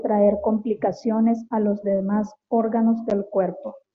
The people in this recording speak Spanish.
traer complicaciones a los demás órganos del cuerpo.